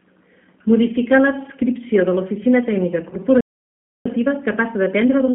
Modificar l'adscripció de l'Oficina Tècnica Corporativa, que passa a dependre de